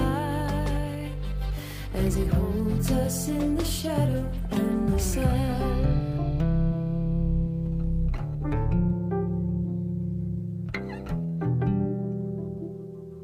life as He holds us in the shadow and the sun.